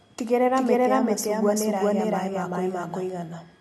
Tigĩrĩra mĩtĩ ya macungwa nĩiragĩa maĩ ma kũigana.